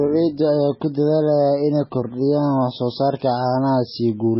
Beeralayda ayaa ku dadaalaya inay kordhiyaan wax soo saarka caanaha si guul